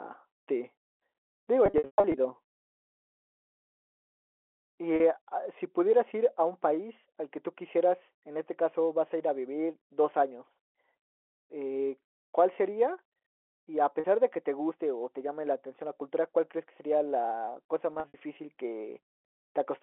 ti. Digo, ya es válido. Y eh, a- si pudieras ir a un país al que tú quisieras, en este caso vas a ir a vivir dos años, eh, ¿cuál sería? Y a pesar de que te guste o te llame la atención la cultura, ¿cuál crees que sería la cosa más difícil que te